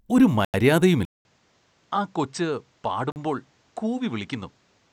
ഒരു മര്യാദയുമില്ല, ആ കൊച്ച് പാടുമ്പോള്‍ കൂവി വിളിക്കുന്നു,